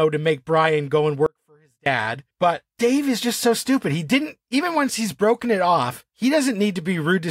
to make Brian go and work dad. But Dave is just so stupid. He didn't even once he's broken it off, he doesn't need to be rude to